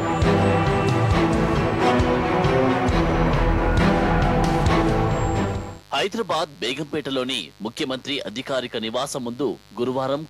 హైదరాబాద్ బేగంపేటలోని ముఖ్యమంత్రి అధికారిక నివాసం ముందు గురువారం